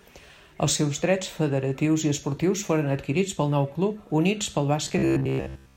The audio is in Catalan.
Els seus drets federatius i esportius foren adquirits pel nou club Units pel Bàsquet Gandia.